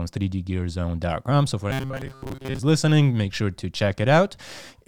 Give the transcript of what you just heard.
on 3dgearzone.com. So for anybody who is listening, make sure to check it out.